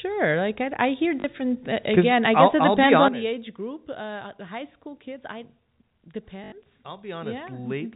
sure. Like I, I hear different. Uh, again, I guess I'll, it depends on the age group. Uh, uh, high school kids, I depends. I'll be honest. Yeah. Lately,